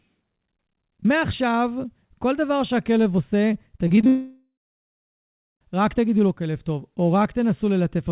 מעכשיו, כל דבר שהכלב עושה, תגידו רק תגידו לו כלב טוב, או רק תנסו ללטף